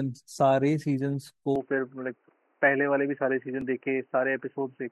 सारे सीजन्स को फिर लाइक पहले वाले भी सारे सीजन देखे सारे एपिसोड्स